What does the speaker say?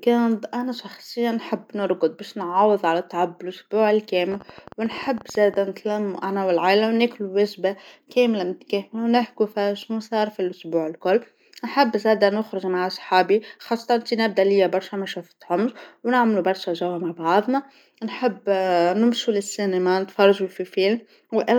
الويكاند أنا شخصيا نحب نرقد باش نعوظ على تعب الأسبوع الكامل ونحب زادة نتلام أنا والعائلة وناكل وجبة كاملة متكاملة ونحكو فيها شنو صار في الأسبوع الكل نحبذ هذا نخرج مع صحابي خاصة تينبدا ليا برشا ما شفتهومش ونعملوا برشا جوة مع بعضنا، نحب آآ نمشو للسينما نتفرجوا في فيلم وأنا